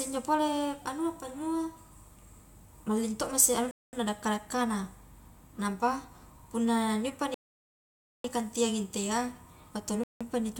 injo pole anua panyua, malling to misse anunnadakka-dakkana, nampa punna niuppa nikantiangi ntu iya